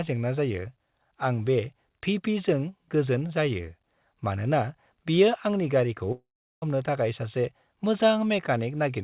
जेंना जायो, आं बे भि.पि.जों गोजोन जायो, मानोना बियो आंनि गारिखौ फाहामनो थाखाय सासे मोजां मेकानिक नागिरना